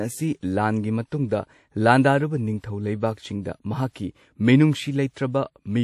ꯑꯁꯤ ꯂꯥꯟꯒꯤ ꯃꯇꯨꯡꯗ ꯂꯥꯟꯗꯥꯔꯨꯕ ꯅꯤꯡꯊꯧ ꯂꯩꯕꯥꯛꯁꯤꯡꯗ ꯃꯍꯥꯛꯀꯤ ꯃꯤꯅꯨꯡꯁꯤ ꯂꯩꯇ꯭ꯔꯕ